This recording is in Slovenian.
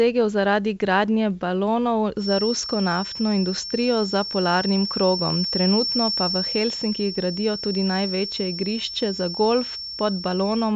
dosegel zaradi gradnje balonov za rusko naftno industrijo za polarnim krogom, trenutno pa v Helsinkih gradijo tudi največje igrišče za golf pod balonom